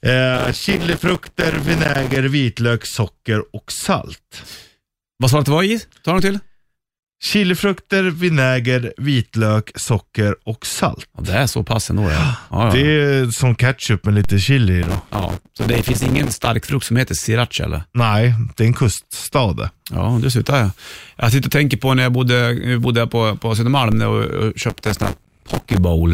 Eh, chilifrukter, vinäger, vitlök, socker och salt. Vad sa du att det var i? Ta något till. Chilifrukter, vinäger, vitlök, socker och salt. Ja, det är så pass ändå. Ja. Ja, Det är som ketchup med lite chili i då. Ja, så det finns ingen stark frukt som heter sriracha eller? Nej, det är en kuststad Ja, det slutar jag. Jag sitter och tänker på när jag bodde, bodde på, på Södermalm och, och köpte såna hockeybowls